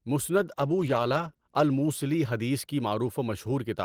مُسنَد ابو يَعلىٰ الموصلی حدیث کی معروف و مشہور کتاب